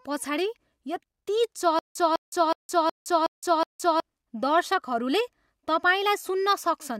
पछाडि यति चर्को दर्शकहरूले तपाईँलाई सुन्न सक्छन्।